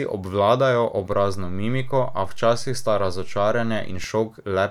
obvladajo obrazno mimiko, a včasih sta razočaranje in šok le